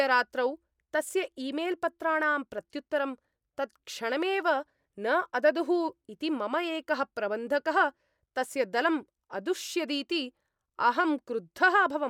मध्यरात्रौ तस्य ईमेल् पत्राणां प्रत्युत्तरं तत्क्षणमेव न अददुः इति मम एकः प्रबन्धकः तस्य दलम् अदुष्यदिति अहं क्रुद्धः अभवम्।